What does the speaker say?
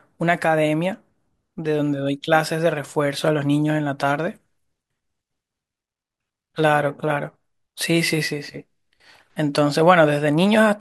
una academia de donde doy clases de refuerzo a los niños en la tarde. Claro, claro. Sí, sí, sí, sí. Entonces, bueno, desde niños